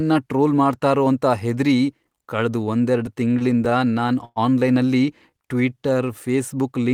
ನನ್ನ ಟ್ರೋಲ್ ಮಾಡ್ತಾರೋ ಅಂತ ಹೆದ್ರಿ ಕಳ್ದ್ ಒಂದೆರ್ಡ್ ತಿಂಗ್ಳಿಂದ ನಾನ್ ಆನ್ಲೈನಲ್ಲಿ ಟ್ವಿಟರ್, ಫೇಸ್ಬುಕ್,